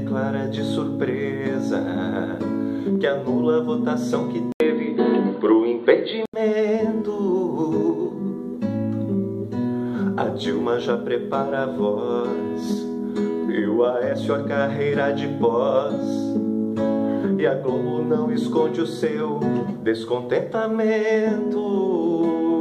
declara de surpresa que anula a votação que teve pro impedimento. A Dilma já prepara a voz e o Aécio a carreira de pós. E a Globo não esconde o seu descontentamento.